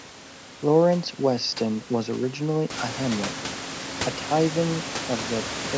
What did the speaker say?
Lawrence Weston was originally a hamlet, a tything of the